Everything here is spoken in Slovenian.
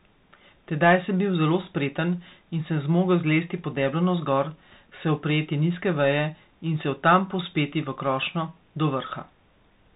Tedaj sem bil zelo spreten in sem zmogel zlesti po deblu navzgor, se oprijeti nizke veje in se od tam povzpeti v krošnjo, do vrha.